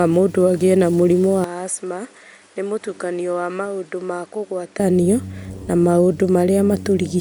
mũndũ agĩe na mũrimũ wa asthma nĩ mũtukanio wa maũndũ ma kũgwatanio na maũndũ marĩa